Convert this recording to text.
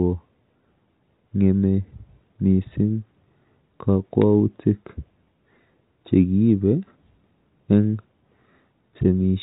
akong'eme mising kakwautik chekiibe eng temishet.